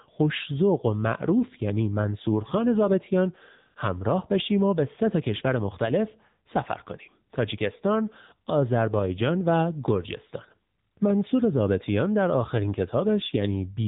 خوشزوق و معروف یعنی منصور خان زابتیان همراه بشیم و به سه تا کشور مختلف سفر کنیم تاجیکستان، آذربایجان و گرجستان منصور زابتیان در آخرین کتابش یعنی